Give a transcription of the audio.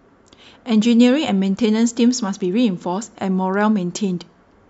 engineering and maintenance teams must be reinforced and morale maintained